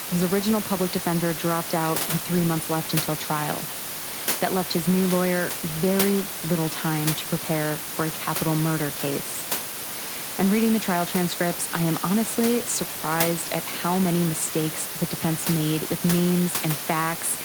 his original public defender dropped out with three months left until trial. That left his new lawyer very little time to prepare for a capital murder case. And reading the trial transcripts, I am honestly surprised at how many mistakes the defense made with names and facts